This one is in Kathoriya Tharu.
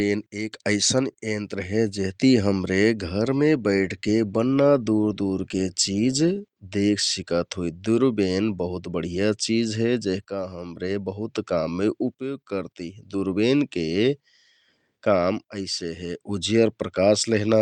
एक अइसन यन्त्र हे जेहति हमरे घरमे बैठके बन्‍ना दुरदुरके चिज देख सिकत होइ । दुरबेन बढिया चिज हे जेहका हमरे बहुत काममे उपयोग करति । दुरबेनके काम अइसे हे उजयर प्रकाश लेहना,